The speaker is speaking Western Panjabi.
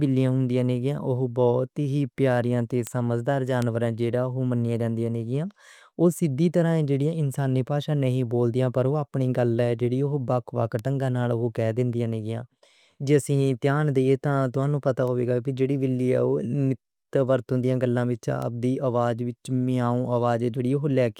بلیاں ہوندیاں نے گیاں، او بہتی ہی پیاریاں تے سمجھدار جانوراں جیہڑیاں منیاں جاندیاں نے گیاں۔ او سیدھی ترائیں جِنیاں انساناں نوں پاشا نہیں بولدیاں، پر او اپنی گلاں جیہڑیاں، او بھکوا کٹیاں نال ہی کہہ دیندیاں نے گیاں۔ جیویں دھیان دیتا تے نوں پتہ ہوئے گا او جیڑی بلی ہے او نیت ورت ہوندا گلا وچ میاؤں آواز جیہڑی او لے